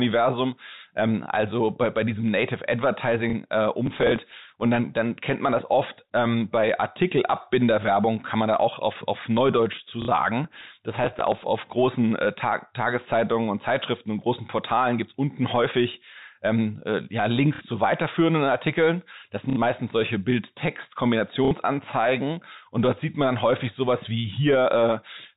ähm, also bei, bei diesem Native Advertising-Umfeld. Äh, und dann, dann kennt man das oft ähm, bei Artikelabbinderwerbung, kann man da auch auf, auf Neudeutsch zu sagen. Das heißt, auf, auf großen äh, Tag Tageszeitungen und Zeitschriften und großen Portalen gibt es unten häufig ähm, äh, ja, Links zu weiterführenden Artikeln. Das sind meistens solche Bild-Text-Kombinationsanzeigen. Und dort sieht man dann häufig sowas wie hier